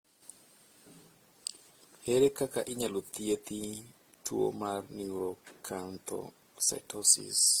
Ere kaka inyalo thiethi tuo mar neuroacanthocytosis ?